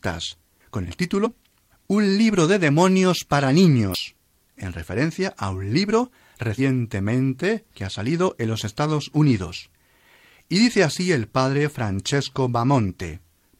con el título Un libro de demonios para niños en referencia a un libro recientemente que ha salido en los Estados Unidos. Y dice así el padre Francesco Bamonte,